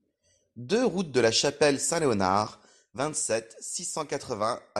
deux route de la Chapelle Saint-Léonard, vingt-sept, six cent quatre-vingts à